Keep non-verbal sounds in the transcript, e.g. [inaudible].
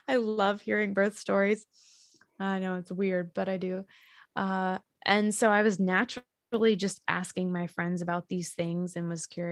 [laughs] I love hearing birth stories. I know it's weird, but I do. Uh, and so I was naturally just asking my friends about these things and was curious